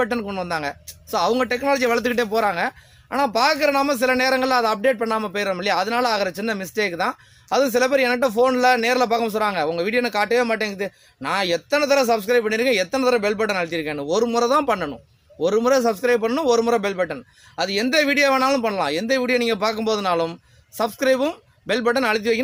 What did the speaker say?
button கொண்டு வந்தாங்க so அவங்க டெக்னாலஜி வளர்த்துக்கிட்டே போகிறாங்க ஆனால் பார்க்குற நாம சில நேரங்களில் அதை அப்டேட் பண்ணாமல் போயிடறோம் இல்லையா அதனால் ஆகிற சின்ன மிஸ்டேக் தான் அதுவும் சில பேர் என்கிட்ட ஃபோனில் நேரில் பார்க்க சொல்கிறாங்க உங்கள் வீடியோன்னு காட்டவே மாட்டேங்குது நான் எத்தனை தடவை சப்ஸ்கிரைப் பண்ணியிருக்கேன் எத்தனை தடவை பெல் பட்டன் அழுத்திருக்கேன்னு ஒரு முறை தான் பண்ணணும் ஒரு முறை சப்ஸ்கிரைப் பண்ணணும் ஒரு முறை பெல் பட்டன் அது எந்த வீடியோ வேணாலும் பண்ணலாம் எந்த வீடியோ நீங்கள் பார்க்கும்போதுனாலும் சப்ஸ்கிரைபும் பெல் பட்டன் அழுத்தி வைக்கணும்